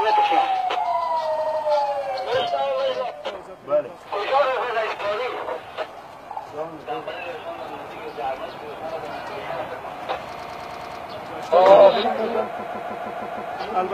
بله